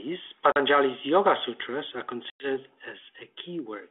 these, Patanjali's Yoga Sutras are considered as a key work.